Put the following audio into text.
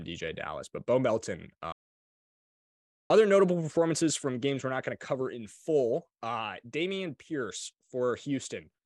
DeeJay Dallas, but Bo Melton uh, Other notable performances from games we're not going to cover in full. Uh, Dameon Pierce for Houston